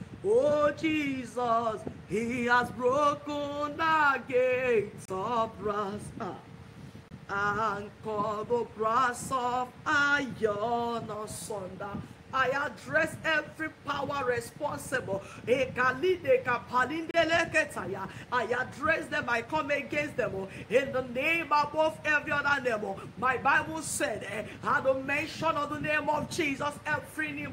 Oh Jesus, He has broken the gates of brass and called the brass of iron asunder. I address every power responsible. I address them. I come against them in the name above every other name. My Bible said, at eh, the mention of the name of Jesus, every knee